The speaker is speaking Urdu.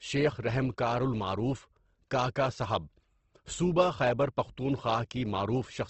شیخ رحمکار المعروف کاکا صاحب صوبہ خیبر پختونخوا کی معروف